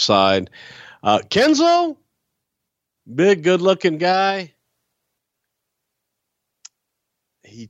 upside. Uh, Kenzo, big, good looking guy. He